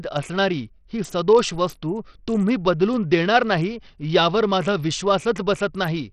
असणारी ही सदोष वस्तू तुम्ही बदलून देणार नाही यावर माझा विश्वासच बसत नाही.